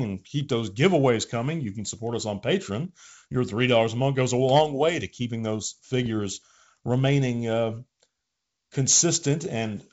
and keep those giveaways coming, you can support us on Patreon. Your $3 a month goes a long way to keeping those figures remaining uh, consistent and